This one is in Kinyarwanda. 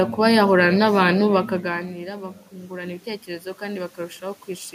kuba yahorana n’abantu bakaganira bakungurana ibitekerezo kandi bakarushaho